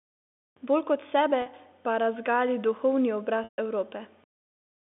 Bolj kot sebe pa razgali duhovni obraz Evrope.